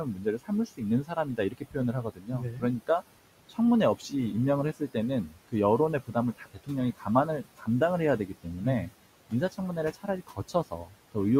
문제를 삼을 수 있는 사람이다 이렇게 표현을 하거든요. 네. 그러니까 청문회 없이 임명을 했을 때는 그 여론의 부담을 다 대통령이 감안을 감당을 해야 되기 때문에 음. 인사청문회를 차라리 거쳐서 더 의혹이